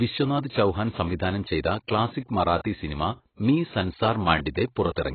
വിശ്വനാഥ് ചൗഹാൻ സംവിധാനം ചെയ്ത ക്ലാസിക് മറാത്തി സിനിമ മീ സൻസാർ മാണ്ടിതെ പുറത്തിറങ്ങി.